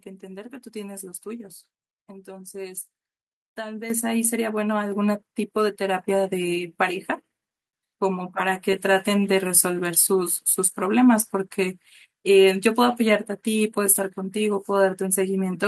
que entender que tú tienes los tuyos. Entonces, tal vez ahí sería bueno algún tipo de terapia de pareja como para que traten de resolver sus, sus problemas, porque eh, yo puedo apoyarte a ti, puedo estar contigo, puedo darte un seguimiento,